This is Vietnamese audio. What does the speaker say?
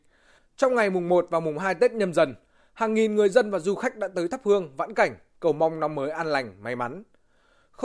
Trong ngày mùng 1 và mùng 2 Tết nhâm dần, hàng nghìn người dân và du khách đã tới thắp hương, vãn cảnh, cầu mong năm mới an lành, may mắn. Không